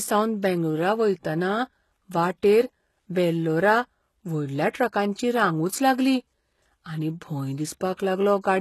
बेंगळूरा वयतना वाटेर वेल्लोरा व्हडल्या ट्रकांची रांगूच लागली आनी भंय दिसपाक लागलो गाडी